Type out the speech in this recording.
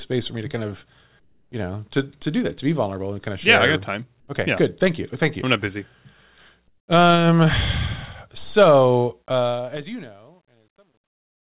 space for me to kind of, you know, to to do that, to be vulnerable and kind of share? Yeah, I got time. Okay, yeah. good. Thank you. Thank you. I'm not busy. Um, so uh, as you know, and as some listeners know,